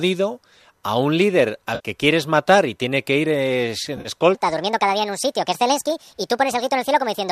invadido a un líder al que quieres matar y tiene que ir en escolta, durmiendo cada día en un sitio, que es Zelensky, y tú pones el grito en el cielo como diciendo,